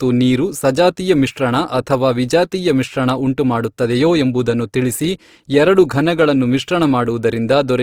ನೀರು ಸಜಾತೀಯ ಮಿಶ್ರಣ ಅಥವಾ ವಿಜಾತೀಯ ಮಿಶ್ರಣ ಉಂಟು ಮಾಡುತ್ತದೆಯೋ ಎಂಬುದನ್ನು ತಿಳಿಸಿ ಎರಡು ಘನಗಳನ್ನು ಮಿಶ್ರಣ ಮಾಡುವುದರಿಂದ